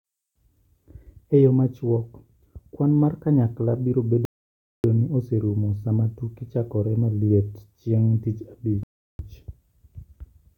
E yo machuok, kwan mar kanyakla biro bedo ni oserumo sama tuke chakore maliet chieng ' Tich Abich.